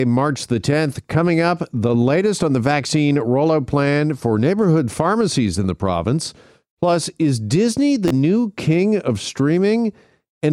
March the 10th. Coming up, the latest on the vaccine rollout plan for neighborhood pharmacies in the province. Plus, is Disney the new king of streaming? And